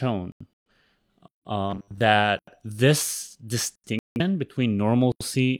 shown um, that this distinction between normalcy